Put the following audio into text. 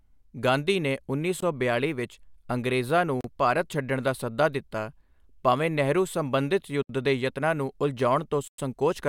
ਗਾਂਧੀ ਨੇ ਉੱਨੀ ਸੌ ਬਿਆਲੀ ਵਿੱਚ ਅੰਗਰੇਜ਼ਾਂ ਨੂੰ ਭਾਰਤ ਛੱਡਣ ਦਾ ਸੱਦਾ ਦਿੱਤਾ, ਭਾਵੇਂ ਨਹਿਰੂ ਸਬੰਧਿਤ ਯੁੱਧ ਦੇ ਯਤਨਾਂ ਨੂੰ ਉਲਝਾਉਣ ਤੋਂ ਸੰਕੋਚ